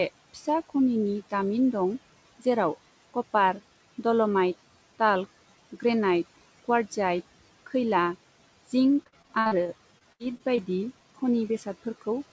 फिसा खनिनि दामिन दं, जेराव copper, dolomite, talc, granite, quartzite, खैला, जिंक आरो लिद बायदि खनि बेसादफोरखौ